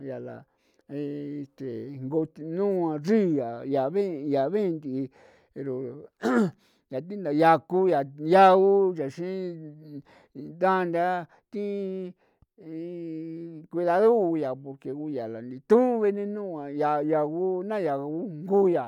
yaa la y que ngunua chrii yaa be yaa be'e nth'i pero yaa ti ndayaa ko yaa yao nchexri ndaa nda ti ti cuidadu yaa porque ku yaa lanito venenu yaa yao nkjo yaa